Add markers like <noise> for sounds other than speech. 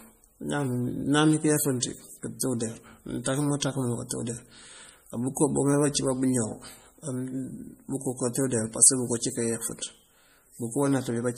Ñaan, ñaan ní kayeenfënţ kate udeyar, mënţakëm nul kënţakëm nul kate undeyar. Á bëko bawúm bá cí bëñoow <hesitation> bëko kate udeyar pasëk bëko cíka yeenfënţ. Bëko banaţ bí ací